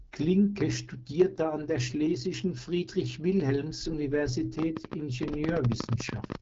Klinke studierte an der Schlesischen Friedrich-Wilhelms-Universität Ingenieurwissenschaften.